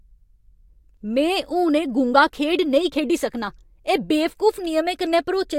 में हून एह् गुंगा खेढ नेईं खेढी सकनां। एह् बेवकूफ नियमें कन्नै भरोचे